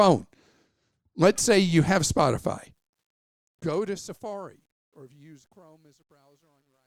phone. Let's say you have Spotify, go to Safari, or if you use Chrome as a browser on your